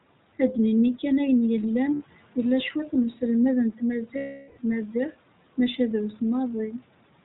Ad nini kan ayen yellan, yella cwiṭ n uselmed n tmaziɣt tmaziɣt, maca drus maḍi.